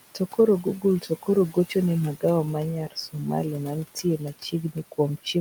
Tokoro google tokoro gochne magawa manyar somali mantie machiegni kuom chiemo